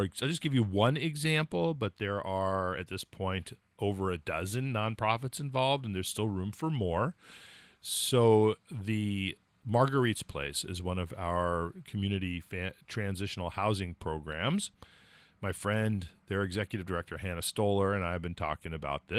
I'll just give you one example, but there are at this point over a dozen nonprofits involved, and there's still room for more. So, the Marguerite's Place is one of our community fa- transitional housing programs my friend, their executive director, Hannah Stoller, and I have been talking about